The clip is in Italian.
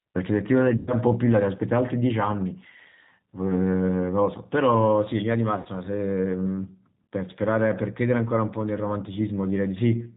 Perché se ti vede un po' più in là, ti aspetti altri dieci anni, eh, non lo so. Però sì, in linea di massima, se, mh, per sperare, per credere ancora un po' nel romanticismo, direi di sì,